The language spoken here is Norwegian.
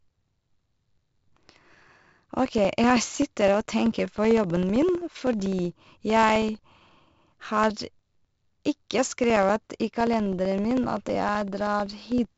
OK, jeg sitter og tenker på jobben min fordi jeg har ikke skrevet i kalenderen min at jeg drar hit.